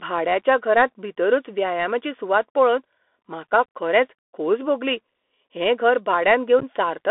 भाड्याच्या घरांत भितरूच व्यायामाची सुवात पळोवन म्हाका खरेंच खोस भोगली हें घर भाड्यान घेवन सार्थक